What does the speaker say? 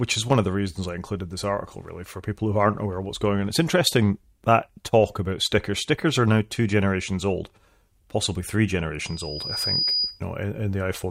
which is one of the reasons I included this article, really, for people who aren't aware of what's going on. It's interesting that talk about stickers. Stickers are now two generations old, possibly three generations old. I think you know in, in the iPhone